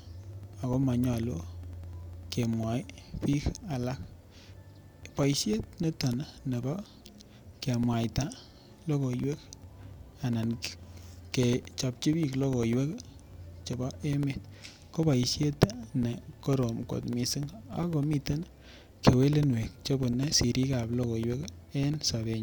ako monyolu kemwoi bik alak Boishet niton nibo komwaita lokoiwek anan kechopchi bik lokoiwek chebo emet ko boishet nekorom kot missing akomiten uinuek chebune sirikab lokoiwek en sobenywan